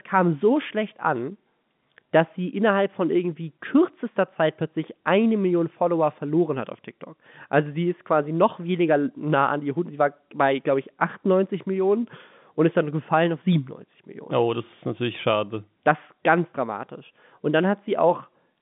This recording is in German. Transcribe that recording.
kam so schlecht an, dass sie innerhalb von irgendwie kürzester Zeit plötzlich eine Million Follower verloren hat auf TikTok. Also sie ist quasi noch weniger nah an die 100. Sie war bei, glaube ich, 98 Millionen und ist dann gefallen auf 97 Millionen. Oh, das ist natürlich schade. Das ist ganz dramatisch. Und dann hat sie auch,